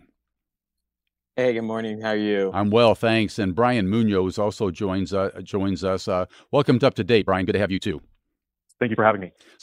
Hey, good morning. How are you? I'm well, thanks. And Brian Munoz also joins uh, joins us. Uh, welcome to Up to Date, Brian. Good to have you too. Thank you for having me.